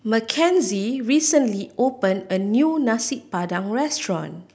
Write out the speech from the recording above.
Mackenzie recently opened a new Nasi Padang restaurant